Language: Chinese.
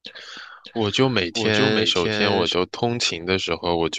我就每天，首先我都通勤的时候，我